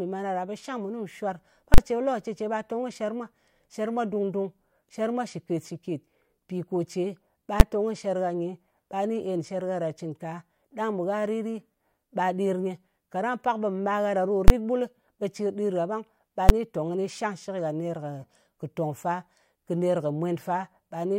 mì mana ɗa, ɓe shang mun ku shwar. Pakce ɓe lokaci ce ɓa tong kɨ sher. Sher mwa dung-dung. Sher mwa shɨkèt-shɨket. Mpì kò ce ɓa tong kɨ sher gha nyi, ɓa ni en kɨ sher gha ɗa cɨn ka, ɗang mɨ gha rit ɗɨ ɓa ɗir nyɨ. Ɗang pak ɓe mɨ magha ɗa ɗò rit ɓul, ɓe cir ɗir gha ɓang. Ɓa ni tòng kɨni shangshɨk ngha nèr kɨ tòng fa. Ner kɨ mwen fa ɓa ni